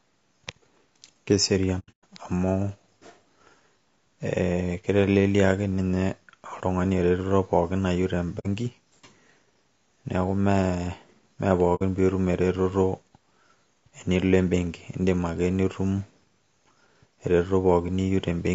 keserian amu, kiteleliaki oltungani eretoto nayieu te benki. neeku pookin pee itum eretoto tenilo ebenki, idim ake nitum pookin niyieu te